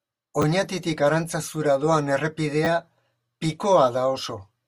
Oñatitik Arantzazura doan errepidea pikoa da oso.